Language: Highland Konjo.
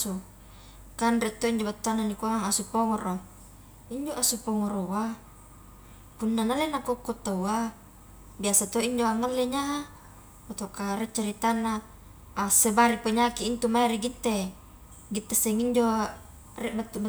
asu, kan rie to injo battuanna nikuanga asu pongoro, injo asu pongoroa punna nalle nakokko taua biasa to injo angalle nyaha, ataukah rie caritanna a sebar i penyakit intu mae ri gitte, gitte seng injo rie